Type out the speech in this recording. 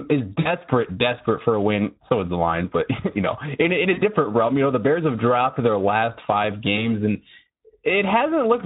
is desperate, desperate for a win. So is the Lions, but you know, in a, in a different realm, you know, the Bears have dropped their last five games and it hasn't looked